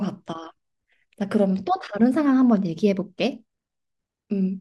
같다. 나 그럼 또 다른 상황 한번 얘기해 볼게. 음,